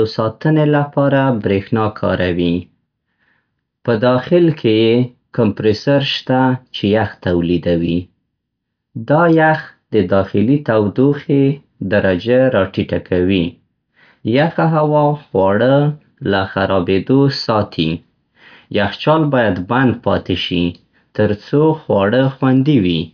ساتنې لپاره برېښنا کاروي. په داخل کې يې کمپریسر شته چې یخ تولیدوي. دا یخ د داخلي تودوخې درجه راټیټه کوي. یخه هوا خواړه له خرابېدو ساتي. یخچال باید بند پاتې شي؛ تر څو خواړه خوندي وي.